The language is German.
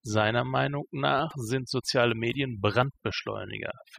Seiner Meinung nach sind soziale Medien Brandbeschleuniger für